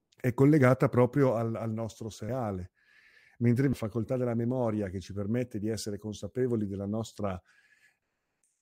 è collegata proprio al, al nostro reale, mentre invece facoltà della memoria che ci permette di essere consapevoli della nostra